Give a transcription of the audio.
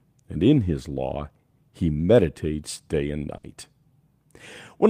and in his law he meditates day and night. When